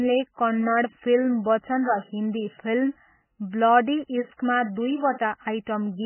उनले कन्नड फिल्म बच्चन र Hindi film bloody इश्कमा दुईवटा आइटम